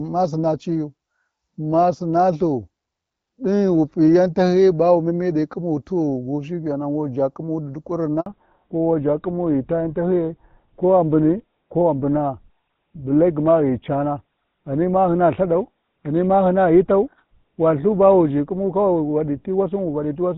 ma sinaa ciyu, ma SinaLthu, ɗin ghiwu P’i yan tahyiyi bawu miniɗi khiru tighigu, Shikenan, Sai wa ʒha ƙumu ɗi kurinra ko wa ʒha ƙinmu ghi taa yan tahyiyai ko a mbuni ko a mbunaa, balle gma ghi cana, ghani ma hyina Lthadau, ghani ma hyina yitau, wu Lthu bawu vaɗi ƙimu wu ʒha ɗi kurinna, ti wasu ti wasau